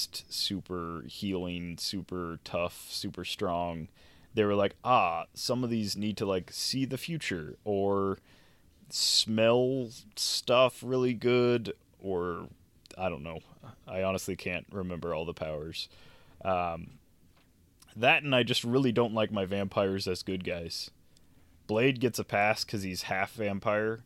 super healing, super tough, super strong. They were like, "Ah, some of these need to like see the future or smell stuff really good or I don't know. I honestly can't remember all the powers. Um, that and I just really don't like my vampires as good guys. Blade gets a pass because he's half vampire,